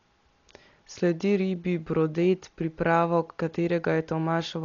Sledi ribji brodet, pripravo katerega je Tomaž